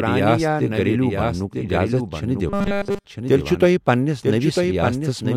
پرٛٲنہِ یا نٔو رِیاست گَریلو بنٛنُک اِجازت چھنہٕ دِوان، تیٚلہِ چُھو تۄہہِ پنٛنِس نٔوِس رِیاستَس منز